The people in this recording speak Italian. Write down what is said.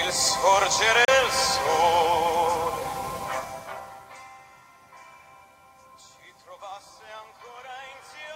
scorgere del sole ci trovasse ancora insieme